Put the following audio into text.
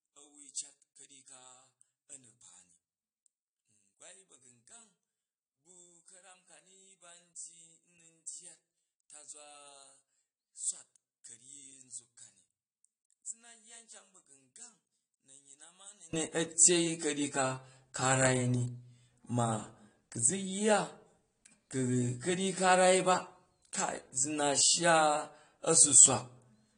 a wui cat ka̱ryyi kaa nu kpa ni, n gwai ba̱gungang bu̱ ka̱rak ka ni ban dyyi u nun dyat tazwa bwat ka̱ryyi nzuk kani, zu na yya nkyang ba̱gungang nan yyi na mani a̱ tyei ka̱ryyi ka ka rai ni ma ku zu yya, au u-ka̱ryyi ka rai ba kai zu na shya a̱suswak